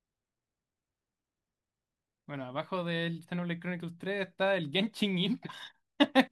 Bueno, abajo del Xenoblade Chronicles tres está el Genshin Impact.